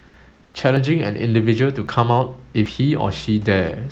challenging an individual to 'come out' if he or she dares